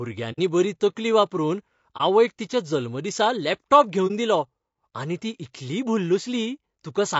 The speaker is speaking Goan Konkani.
भुरग्यांनी बरी तकली वापरून आवयक तिच्या जल्मदिसा लॅपटॉप घेवन दिलो, आनी ती इतली भुल्लुसली, तुका